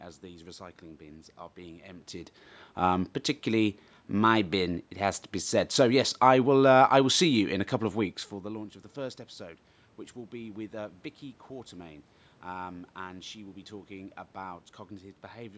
as these recycling bins are being emptied, um, particularly my bin, it has to be said. So yes, I will. Uh, I will see you in a couple of weeks for the launch of the first episode, which will be with uh, Vikki Quatermain, um, and she will be talking about cognitive behavioural